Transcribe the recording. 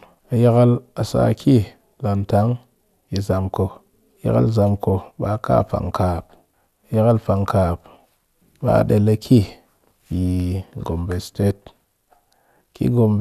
a yakal a saki yi lant ang zamko yakal zamko ba ka pankap yakal pankap ba del a ki yi gombe state